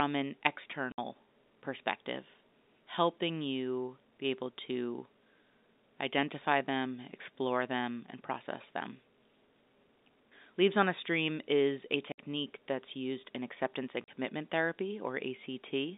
an external perspective, helping you be able to identify them, explore them, and process them. Leaves on a Stream is a technique that's used in acceptance and commitment therapy, or ACT,